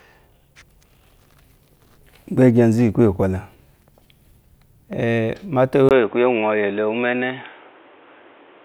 Gbègé zù ìyì kùyè kòlé “e” màtà èwó yi ɔyòlé ùméné,